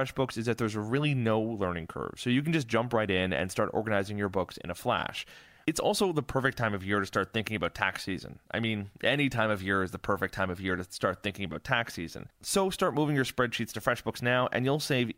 FreshBooks is that there's really no learning curve, so you can just jump right in and start organizing your books in a flash. It's also the perfect time of year to start thinking about tax season. I mean, any time of year is the perfect time of year to start thinking about tax season. So start moving your spreadsheets to FreshBooks now, and you'll save